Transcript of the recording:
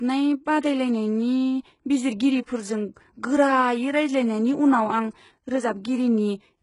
बादायलायनायनि बिजिरगिरिफोरजों गोरायै रायज्लायनायनि उनाव आं रोजाबगिरिनि